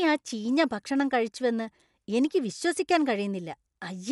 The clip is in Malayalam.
ആ ചീഞ്ഞ ഭക്ഷണം കഴിച്ചുവെന്ന് എനിക്ക് വിശ്വസിക്കാൻ കഴിയുന്നില്ല. അയ്യ